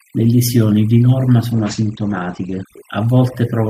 Le lesioni di norma sono asintomatiche, a volte